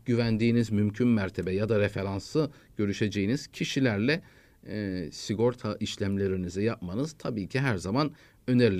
güvendiğiniz mümkün mertebe ya da referansı görüşeceğiniz kişilerle e, sigorta işlemlerinizi yapmanız tabii ki her zaman önerilen,